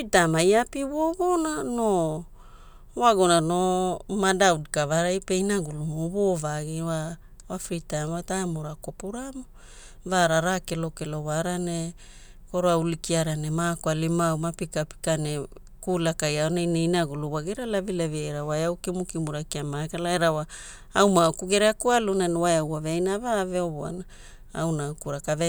eauai pe free time wa ai voo verave, au geku ai waveaina avakilaana. Ina so au geku